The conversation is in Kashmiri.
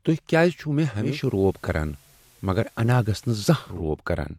تُہۍ کیٛاز چھو ہمیشہٕ مےٚ روب كران مگر اناگھس نہٕ زانٛہہ روب كران ؟